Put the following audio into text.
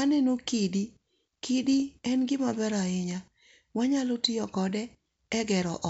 aneno kidi,, kidi en gimaber ahinya wanyalo tiyo kode e gero